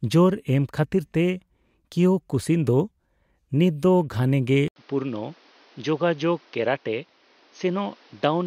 ᱡᱳᱨ ᱮᱢ ᱠᱷᱟᱹᱛᱤᱨᱛᱮ, ᱠᱤᱭᱳᱠᱩᱥᱤᱱ ᱫᱚ ᱱᱤᱛᱫᱚ ᱜᱷᱟᱱᱮᱜᱮ ᱯᱩᱨᱱᱚᱼ ᱡᱳᱜᱟᱡᱳᱜᱽ ᱠᱮᱨᱟᱴᱮ ᱥᱮᱱᱚᱠᱼ ᱰᱟᱣᱩᱱ